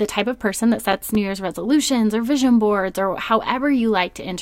the type of person that sets New Year's resolutions or vision boards or however you like to enter